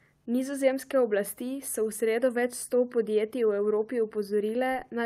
Nizozemske oblasti so v sredo več sto podjetij v Evropi opozorile, naj